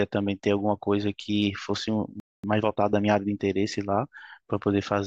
também ter alguma coisa que fosse um- mais voltada da minha área de interesse lá, para poder